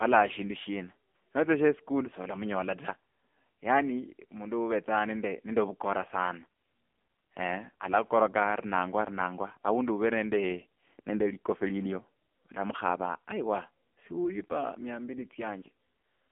nakhula shindu shina notsya sheskulu solamunyola ta yani mundu ivetsa nende nende vukora sana alakhurokanga arinangwa arinangwa aundi uvere nende nende likofi lilyo olamukhava aii aaa siundipa mia mbili tsyanje